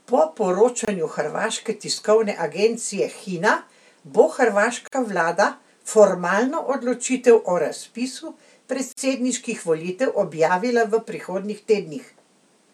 Po poročanju hrvaške tiskovne agencije Hina bo hrvaška vlada formalno odločitev o razpisu predsedniških volitev objavila v prihodnjih tednih.